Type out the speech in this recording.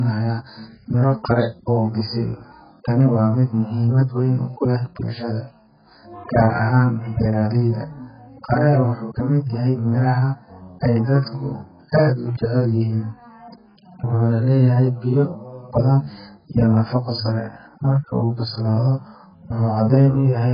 muujinayaa miro qare ah oo bisil . Tani waa mid muhiimad weyn ku leh bulshada, gaar ahaan beeralayda. Qare ha wuxuu ka mid yahay miraha ay dadku aad u jecel yihiin, wuxuuna leeyahay biyo badan iyo nafaqo sare. Marka uu bislaado, wuxuu caddayn u yahay